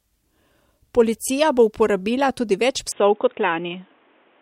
Policija bo uporabila tudi več psov kot lani.